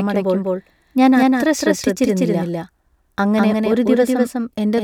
പണമടയ്ക്കുമ്പോൾ ഞാൻ അത്ര ശ്രദ്ധിച്ചിരുന്നില്ല ,അങ്ങനെ ഒരു ദിവസം